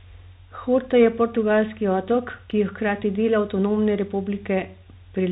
Horta je portugalski otok, ki je hkrati del avtonomne republike